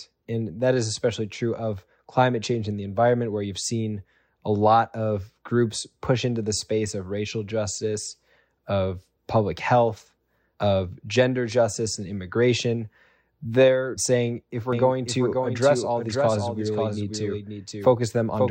And that is especially true of climate change and the environment, where you've seen a lot of groups push into the space of racial justice, of public health, of gender justice and immigration they're saying if we're going to address all these causes, we really need to focus them under